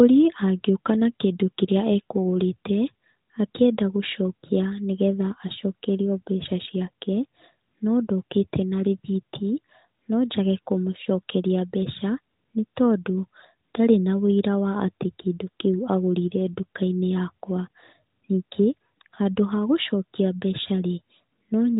angĩũka na kĩndũ kĩrĩa ekũgũrĩte akĩenda gũcokia nĩgetha acokerio mbeca ciake, no ndokĩte na rĩthiti no njage kũmũcokeria mbeca, nĩ tondũ ndarĩ na ũira wa atĩ kĩndũ kĩu agũrire nduka-inĩ yakwa. Ningĩ handũ ha gũcokia mbeca-rĩ, no